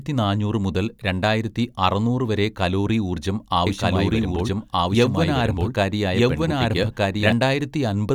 നാന്നൂറ് മുതല്‍ രണ്ടായിരത്തി അറുന്നൂറ് വരെ കലോറി ഊര്‍ജ്ജം ആവശ്യമായി വരുമ്പോള്‍ യൗവ്വനാരംഭക്കാരിയായ പെണ്‍കുട്ടിക്ക് രണ്ടായിരത്തിയമ്പത്